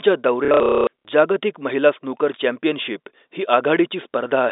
दौऱ्यावर, जागतिक महिला स्नूकर चॅम्पियनशिप ही आघाडीची स्पर्धा